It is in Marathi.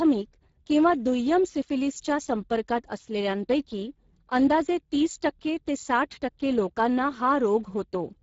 प्राथमिक किंवा दुय्यम सिफिलीसच्या संपर्कात असलेल्यांपैकी अंदाजे तीस टक्के ते साठ टक्के लोकांना हा रोग होतो.